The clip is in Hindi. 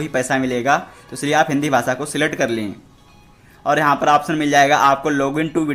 ही पैसा मिलेगा तो इसलिए आप हिंदी भाषा को सिलेक्ट कर लें और यहाँ पर ऑप्शन मिल जाएगा आपको लॉग इन टू